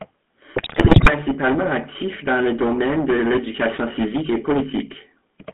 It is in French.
Elle est principalement actif dans le domaine de l'éducation civique et politique.